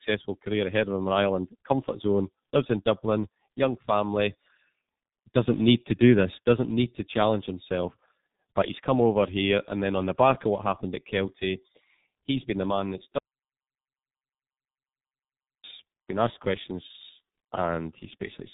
successful career ahead of him in Ireland. Comfort zone, lives in Dublin, young family, doesn't need to do this, doesn't need to challenge himself. But he's come over here, and then on the back of what happened at Kelty, he's been the man that's done he's been asked questions and he's basically